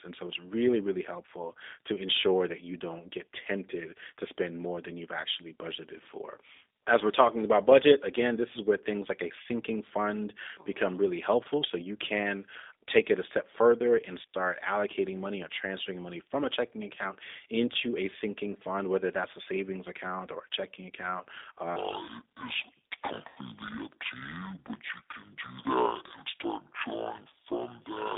And so it's really, really helpful to ensure that you don't get tempted to spend more than you've actually budgeted for as we're talking about budget, again, this is where things like a sinking fund become really helpful. So you can take it a step further and start allocating money or transferring money from a checking account into a sinking fund, whether that's a savings account or a checking account, uh, is completely up to you. But you can do that and start drawing from that